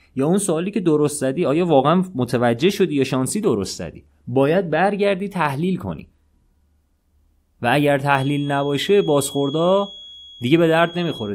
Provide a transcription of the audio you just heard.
یا اون سوالی که درست زدی آیا واقعا متوجه شدی یا شانسی درست زدی باید برگردی تحلیل کنی و اگر تحلیل نباشه بازخوردا دیگه به درد نمیخوره